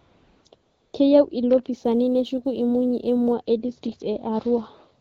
Keyieu ilopisani neshuku imunyi emua e distrikt e Arua.